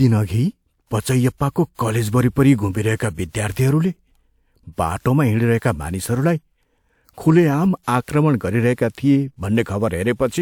दिनअघि पचैयप्पाको कलेज वरिपरि घुमिरहेका विद्यार्थीहरूले बाटोमा हिँडिरहेका मानिसहरूलाई खुलेआम आक्रमण गरिरहेका थिए भन्ने खबर हेरेपछि